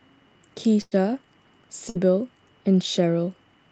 Keesha Sybil and Sherryl